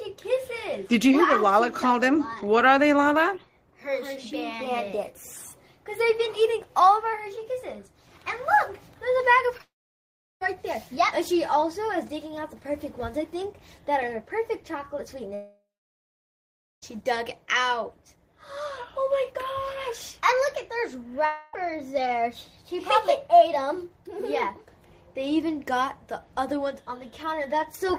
Kisses. Did you hear wow, what Lala called them? What are they, Lala? Hershey, Hershey Bandits. Because they've been eating all of our Hershey Kisses. And look, there's a bag of right there. Yep. And she also is digging out the perfect ones, I think, that are the perfect chocolate sweetness. She dug out. oh my gosh. And look at there's wrappers there. She probably ate them. yeah. They even got the other ones on the counter. That's so